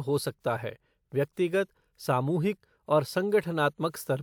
हो सकता है, व्यक्तिगत, सामूिहक और संगठनात्मक स्तर